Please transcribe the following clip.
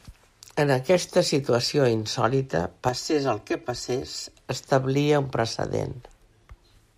En aquesta situació insòlita, passés el que passés establia un precedent.